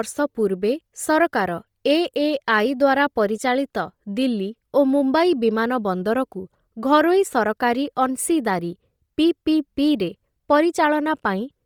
ବର୍ଷ ପୂର୍ବେ ସରକାର ଏ.ଏ.ଆଇ. ଦ୍ୱାରା ପରିଚାଳିତ ଦିଲ୍ଲୀ ଓ ମୁମ୍ବାଇ ବିମାନ ବନ୍ଦରକୁ ଘରୋଇ ସରକାରୀ ଅଂଶୀଦାରୀ ପି.ପି.ପି.ରେ ପରିଚାଳନା ପାଇଁ